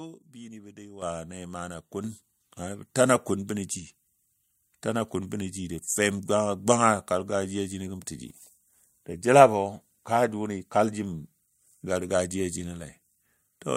bi ni bə doui wani mana kun, mana bə ta na kun bənɔ ji, tana kun bənɔ ji. Ja fem gwanga gwanga gargajiya jino gəm təji. Ja jəlabɔ kaa jʊni kal jim gargajiya jinolei to,